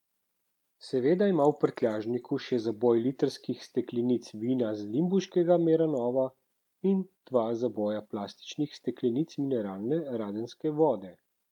Seveda ima v prtljažniku še zaboj litrskih steklenic vina z limbuškega Meranova in dva zaboja plastičnih steklenic mineralne radenske vode.